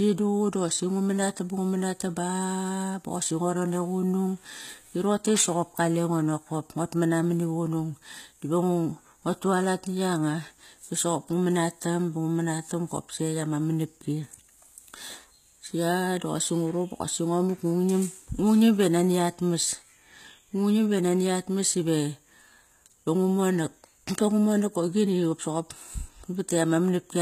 duququ doqosi ngu manatam ba ngu manatam ba boqosi ngua ron e qunung i roqotei soqop kalengo nokop. Nguat manam mani qunung diva ngua tualat na yanga. Ba soqop ngu manatam ba ngu manatam qopsai ekt ama manapki. Sia doqosi ngu ruqun dosi ngua muk ngung nam, ngung nam iva nani atmas. Ngung nam iva nani atmas ive ngu monak, va ngu monak gua gini, soqop na kekt ama manapki